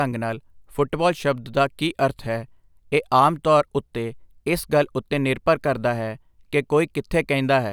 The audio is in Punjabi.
ਢੰਗ ਨਾਲ, 'ਫੁੱਟਬਾਲ' ਸ਼ਬਦ ਦਾ ਕੀ ਅਰਥ ਹੈ, ਇਹ ਆਮ ਤੌਰ ਉੱਤੇ ਇਸ ਗੱਲ ਉੱਤੇ ਨਿਰਭਰ ਕਰਦਾ ਹੈ ਕਿ ਕੋਈ ਕਿੱਥੇ ਕਹਿੰਦਾ ਹੈ।